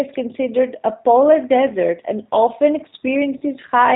is considered a polar desert and often experiences high